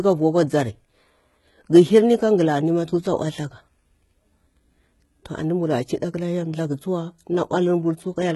ka vukwa thari gu hirni ma ka ghani ma tsa oltha ga to antu mbura chidi akula hyel thaku tsuwa tsana olumburu ka hyel